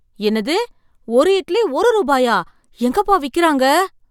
என்னது, ஒரு இட்லி ஒரு ரூபாயா? எங்கப்பா விக்கறாங்க?